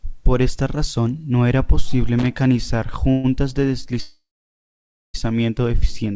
Por esta razón, no era posible mecanizar juntas de deslizamiento eficientes.